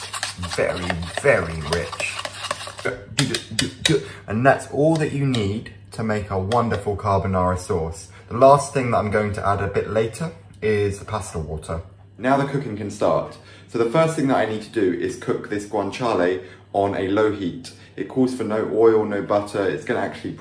very, very rich. And that's all that you need to make a wonderful carbonara sauce. The last thing that I'm going to add a bit later is the pasta water. Now the cooking can start. So the first thing that I need to do is cook this guanciale on a low heat. It calls for no oil, no butter. It's gonna actually